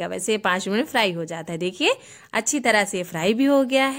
वैसे पाँच minute fry हो जाता है देखिए अच्छी तरह से फ्राई भी हो गया